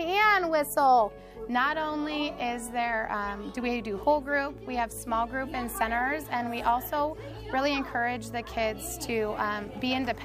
can whistle. Not only is there, um, do we do whole group, we have small group and centers, and we also really encourage the kids to um, be independent